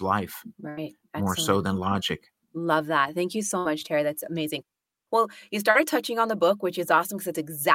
life. Right. Excellent. More so than logic. Love that. Thank you so much, Terry. That's amazing. Well, you started touching on the book, which is awesome because it's exactly